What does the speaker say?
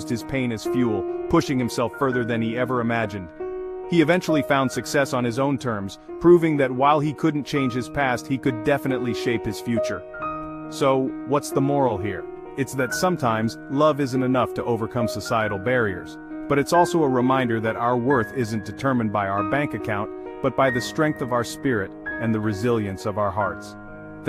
his pain as fuel, pushing himself further than he ever imagined. He eventually found success on his own terms, proving that while he couldn't change his past he could definitely shape his future. So, what's the moral here? It's that sometimes, love isn't enough to overcome societal barriers. But it's also a reminder that our worth isn't determined by our bank account, but by the strength of our spirit and the resilience of our hearts.